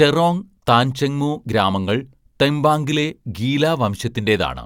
ചെറോങ്, താങ്‌ചെൻമു ഗ്രാമങ്ങൾ തെംബാംഗിലെ ഗീല വംശതിന്റെയാണ്.